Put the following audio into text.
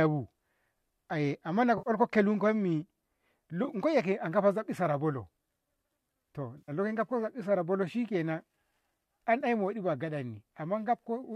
inabu amma nako ulko kelum kommi lo gwaiya a gafashi sara bolo to ngfinko kisara bolo an shikenan an ai moɗibu a gedenni amma gafko